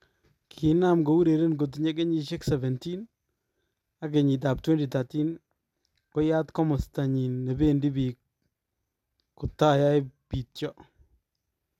Kinaam koureren kotinye kenyisyeek 17 ak kenyitab 2013 koyaat komosta nyin nebeendii biik kotayae piityo